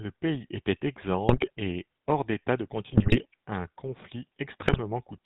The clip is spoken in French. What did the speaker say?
Le pays était exsangue et hors d'état de continuer un conflit extrêmement coûteux.